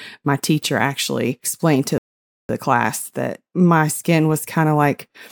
my teacher actually explained to the class that my skin was kind of like